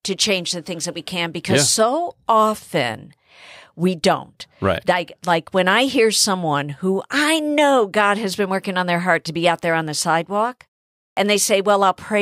to change the things that we can because yeah. so often we don't. Right. Like like when I hear someone who I know God has been working on their heart to be out there on the sidewalk and they say, "Well, I'll pray